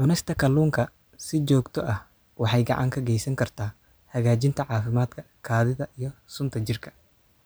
Cunista kalluunka si joogto ah waxay gacan ka geysan kartaa hagaajinta caafimaadka kaadida iyo sunta jirka.